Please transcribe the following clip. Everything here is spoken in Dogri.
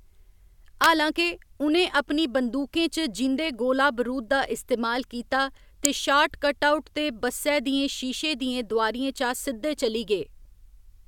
हालां के, उ'नें अपनी बंदूकें च जींदे गोला बरूद दा इस्तेमाल कीता ते शाट कटआउट ते बस्सै दियें शीशे दियें दुआरियें चा सिद्धे चली गे।